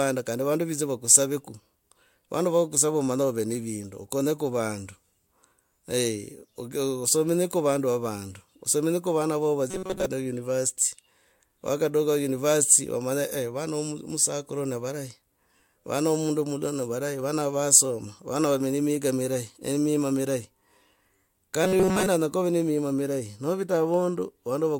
vana kandi vandu vidza vakusaveku. vandu vakusava omanya ov ne vindu okonyeko vandu. somenyeko vandu va vandu osemenyeko vana vovo vadzie mpaka hata university vakaduka university omanye eeh vana vo musakuru navarahi. Vana vave ne miika mirahi. omima mirahi kandi huyu mwene alako ve mima mirahi. Novita avundu. vandu